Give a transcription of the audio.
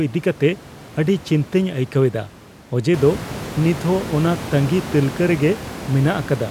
ᱤᱫᱤ ᱠᱟᱛᱮ ᱟᱹᱰᱤ ᱪᱤᱱᱛᱟᱹᱧ ᱟᱹᱭᱠᱟᱹᱣ ᱮᱫᱟ ᱚᱡᱮ ᱫᱚ ᱱᱤᱛ ᱦᱚᱸ ᱚᱱᱟ ᱛᱟᱸᱜᱤ ᱛᱟᱹᱞᱠᱟᱹ ᱨᱮᱜᱮ ᱢᱮᱱᱟᱜ ᱟᱠᱟᱫᱟ